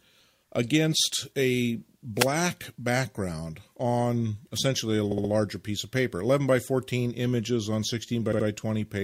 against a black background on essentially a larger piece of paper 11 by 14 images on 16 by 20